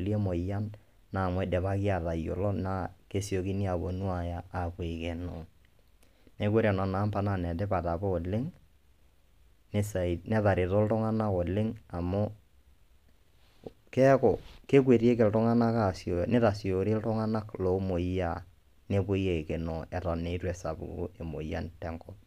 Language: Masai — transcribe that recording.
emoyian naa amu eidipaki aatayiolo naa kesiokini aaponu aaaya aapuo aikenoo neeku ore nena amba naa inetipat apa oleng netarero iltung'anak oleng amu keeku kewketieki iltung'anak aasioyo iltung'anak loomoyiaa nepuoi aikenoo eton eitu esapuku emoyian tenkop.